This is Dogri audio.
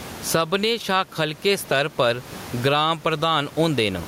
सभनें शा खʼलके स्तर पर ग्राम प्रधान होंदे न।